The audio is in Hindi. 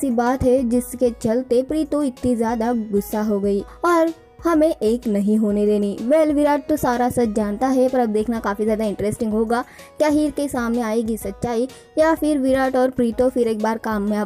बात है जिसके चलते प्रीतो इतनी ज्यादा गुस्सा हो गयी और हमें एक नहीं होने देनी वेल विराट तो सारा सच जानता है पर अब देखना काफ़ी ज़्यादा इंटरेस्टिंग होगा क्या हीर के सामने आएगी सच्चाई या फिर विराट और प्रीतो फिर एक बार कामयाब